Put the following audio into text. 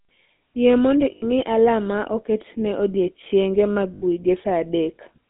yie mondo imi alarm ma oket ne odiechienge mag wige saa adek